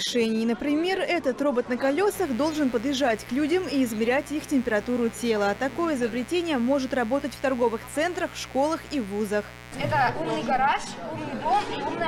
решений. Например, этот робот на колесах должен подъезжать к людям и измерять их температуру тела. Такое изобретение может работать в торговых центрах, школах и вузах. Это умный гараж, умный дом и умная